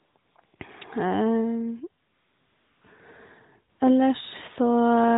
Ellers så...